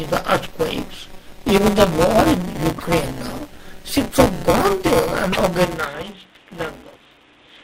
the earthquakes, even the war in Ukraine now, Sikhs have gone there and organized langas.